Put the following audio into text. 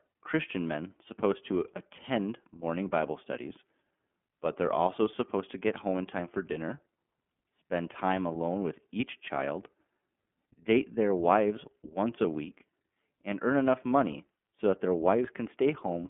Christian men supposed to attend morning Bible studies, but they're also supposed to get home in time for dinner, spend time alone with each child, date their wives once a week, and earn enough money so that their wives can stay home